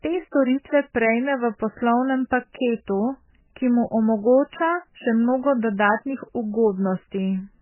te storitve prejme v poslovnem paketu, ki mu omogoča še mnogo dodatnih ugodnosti.